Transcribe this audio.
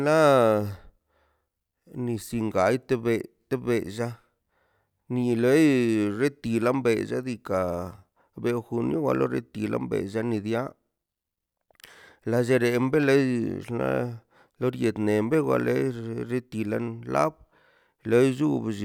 Xinla nisi gante bei tella ni loi retilan bella nin diikaꞌ bejbio una ni lortira bellaꞌ ni dia la llerenda bei dii xnaꞌ lo goriendie e wa lei xi leti lan la lechu le bchix